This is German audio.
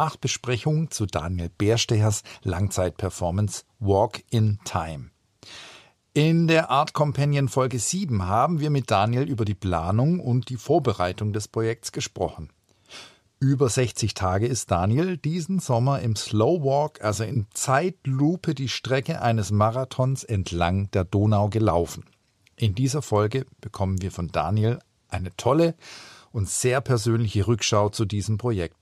Nachbesprechung zu Daniel Bärstehers Langzeitperformance Walk in Time. In der Art Companion Folge 7 haben wir mit Daniel über die Planung und die Vorbereitung des Projekts gesprochen. Über 60 Tage ist Daniel diesen Sommer im Slow Walk, also in Zeitlupe, die Strecke eines Marathons entlang der Donau gelaufen. In dieser Folge bekommen wir von Daniel eine tolle und sehr persönliche Rückschau zu diesem Projekt.